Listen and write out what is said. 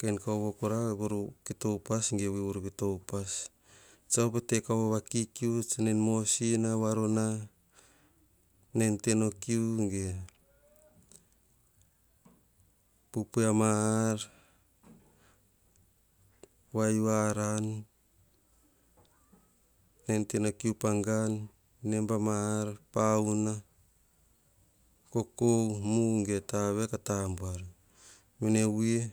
Kain kauvo kora voro ki ta upas, wi voro ki ta upas tsa op a kauvo voro kikiu, tsa na en mosina, varona, na en tenekiu, ge pupui ar mar, vayiu aran, na en tenekiu pang gan, nemba ma ar, pahuna, kokou, mu ge tavia ka ta amuar. Mene wi,